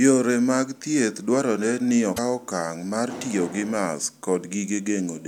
Yore mag thieth dwarore ni okaw okang' mar tiyo gi mask kod gige geng'o